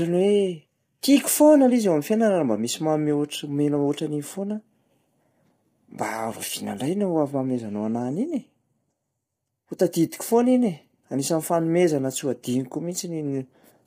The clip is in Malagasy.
hoe tiako foana lay izy eo am'fiainana raha mba misy manome ohatr- omena ohatran'iny foana aho. Mba rahovina indray no af- anomezanao anahy an'iny e? Ho tadidiko foana iny e, anisan'ny fanomezana tsy ho adinoko mihitsy iny n-